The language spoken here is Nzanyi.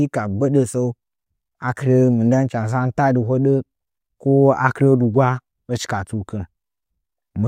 hɨka gbɚɗɚ sɚung wa akɨrɚ mɨndɚn hɨcha nzan tadɨ hoɗo ko a kɨrɚ rɨgwa hɨchi ka tsɨbkɨn